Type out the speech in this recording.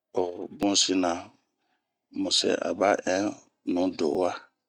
Unh bun sina mu se a ba ɛn nu do'oa.